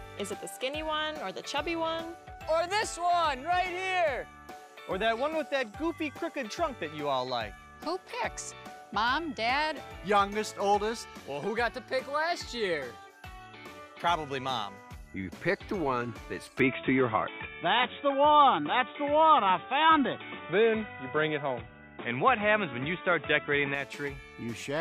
Is it the skinny one or the chubby one? Or this one right here? Or that one with that goofy crooked trunk that you all like? Who picks? Mom, Dad? Youngest, oldest? Well, who got to pick last year? Probably mom. You pick the one that speaks to your heart. That's the one. That's the one. I found it. Then you bring it home. And what happens when you start decorating that tree? You share